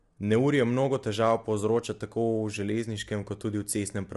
Neurje mnogo težav povzroča tako v železniškem kot tudi v cestnem